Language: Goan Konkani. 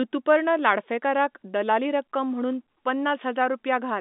ऋतुपर्ण लाडफेकार क दलाली रक्कम म्हणून पन्नास हजार रुपया घाल